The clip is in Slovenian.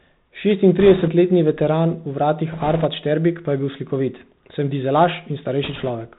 Šestintridesetletni veteran v vratih Arpad Šterbik pa je bil slikovit: "Sem dizelaš in starejši človek.